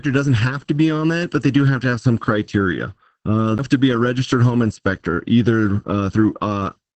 doesn't have to be on that, but they do have to have some criteria. Uh, have to be a registered home inspector, either uh, through uh,